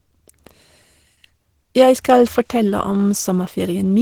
Jeg skal fortelle om sommerferien min.